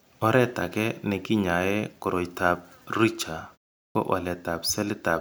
Oret age nekinyae koroitoab Richter ko waletab selitab